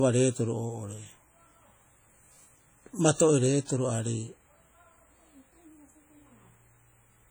retoro oo'ore ee, bato'e reetoroiaare